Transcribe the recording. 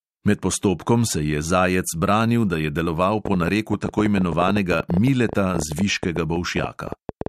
Med postopkom se je zajec branil, da je deloval po nareku tako imenovanega mileta z viškega bolšjaka.